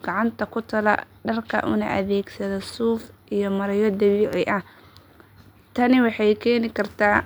gacanta ku tola dharka una adeegsada suuf iyo maryo dabiici ah. Tani waxay keeni kartaa